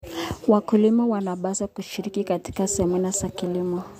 Wakulima wanapaswa kushiriki katika semina za kilimo.